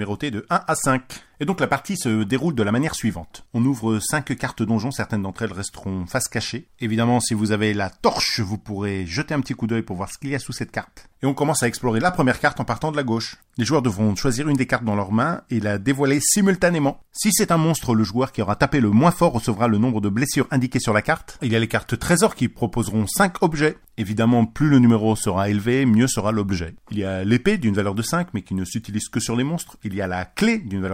numérotées de 1 à 5. Et donc la partie se déroule de la manière suivante. On ouvre 5 cartes donjon, certaines d'entre elles resteront face cachée. Évidemment, si vous avez la torche, vous pourrez jeter un petit coup d'œil pour voir ce qu'il y a sous cette carte on commence à explorer la première carte en partant de la gauche. Les joueurs devront choisir une des cartes dans leur main et la dévoiler simultanément. Si c'est un monstre, le joueur qui aura tapé le moins fort recevra le nombre de blessures indiquées sur la carte. Il y a les cartes trésors qui proposeront 5 objets. Évidemment, plus le numéro sera élevé, mieux sera l'objet. Il y a l'épée d'une valeur de 5 mais qui ne s'utilise que sur les monstres. Il y a la clé d'une valeur